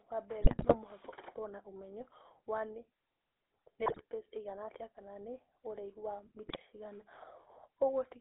wa mbere no mũhaka ũkorwo na ũmenyo wa space ĩigana atĩa kana nĩ ũraihu wa mita cigana, kwoguo